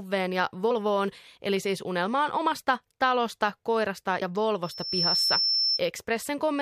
vuveen ja Volvoon, eli siis unelmaan omasta talosta, koirasta ja Volvosta pihassa – Expressen kommentoi